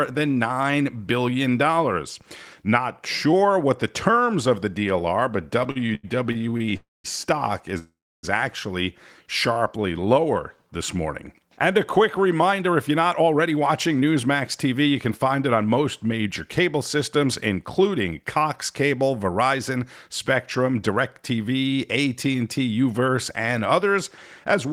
than $9 billion. Not sure what the terms of the deal are, but WWE stock is actually sharply lower this morning. And a quick reminder if you're not already watching Newsmax TV, you can find it on most major cable systems, including Cox Cable, Verizon, Spectrum, DirecTV, AT&T Uverse, and others, as